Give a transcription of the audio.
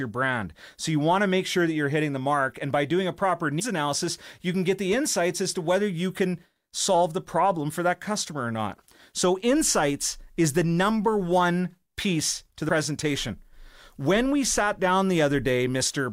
your brand. So you want to make sure that you're hitting the mark. And by doing a proper needs analysis, you can get the insights as to whether you can solve the problem for that customer or not. So insights is the number one piece to the presentation. When we sat down the other day, Mr.